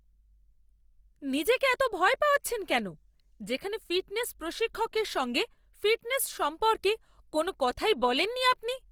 নিজেকে এত ভয় পাওয়াচ্ছেন কেন যেখানে ফিটনেস প্রশিক্ষকের সঙ্গে ফিটনেস সম্পর্কে কোনও কথাই বলেন নি আপনি!